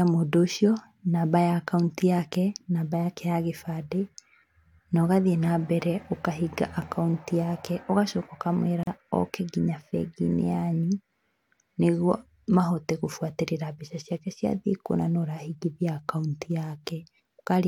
mũndũ ũcio namba ya akaũnti yake, namba yake ya gĩbandĩ, na ũgathiĩ na mbere ũkahinga akaũnti yake ũgacoka ũkamwĩra oke nginya bengi-inĩ yanyu nĩguo mahote gũbuatĩrĩra mbeca ciake ciathiĩ kũ na nũ ũrahingithia akaũnti yake, ũkaria